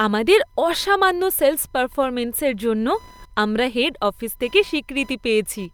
আমাদের অসামান্য সেল্‌স পারফরম্যান্সের জন্য আমরা হেড অফিস থেকে স্বীকৃতি পেয়েছি।